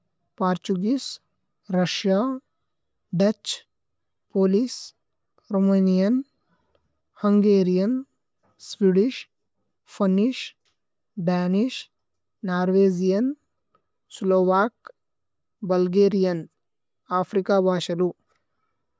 Portuguese. Russia, Dutch, Polish, Romanian, Hungarian. Swedish, Finnish, Danish, Norwegian, Slovak. Bulgarian Africa ഭാശലു